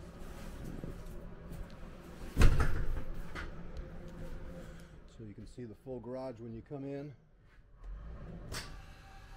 So you can see the full garage when you come in.